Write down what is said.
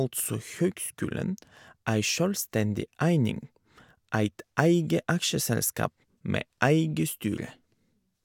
altså høgskulen ei sjølvstendig eining, eit eige aksjeselskap med eige styre.